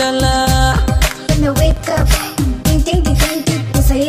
चला When I wake up, ding ding ding ding ding It's a